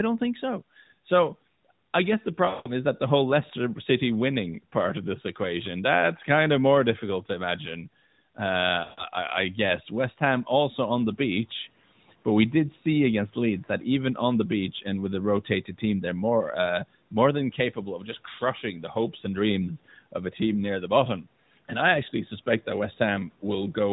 don't think so. So I guess the problem is that the whole Leicester City winning part of this equation, that's kind of more difficult to imagine. Uh, I, I, guess. West Ham also on the beach, but we did see against Leeds that even on the beach and with a rotated team, they're more uh, more than capable of just crushing the hopes and dreams of a team near the bottom. And I actually suspect that West Ham will go